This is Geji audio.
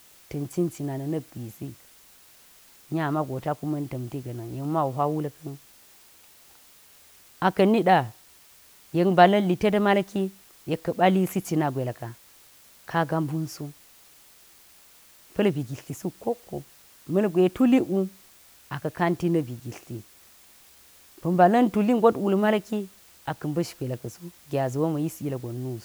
Ga̱n cin cina na nak gwesi nya mago ta ku ma̱n ta̱nti ga̱ninyek mau wul ka̱n. Aka̱ niɗa yek mbala̱n lited malki yek ka̱ ɓali cina gwel ka, kage mbunso pa̱l bi gilti suk koko ma̱l gwe tulik wu aka̱ kanti na bi gilti ba̱ mbala̱n tuli ngot wulmalki aka̱ mbesh gwel kaso gyazi wo ma̱ yis ilgon nuse,